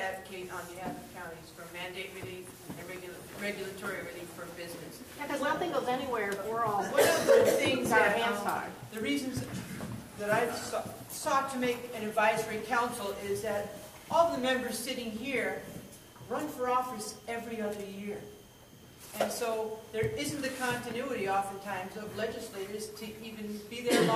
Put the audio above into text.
advocate on behalf of counties for mandate relief and regula regulatory relief for business. because yeah, nothing goes anywhere if we're all One of the things our hands um, tied. The reasons that I sought to make an advisory council is that all the members sitting here run for office every other year. And so there isn't the continuity oftentimes of legislators to even be there